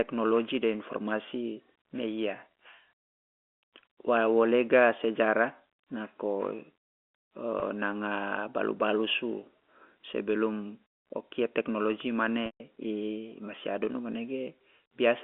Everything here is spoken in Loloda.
teknologi de informasi meiya, wa wo lega sejarah nako i nanga balu balusu sebelum o kia teknologi mane i masi adono manege biasa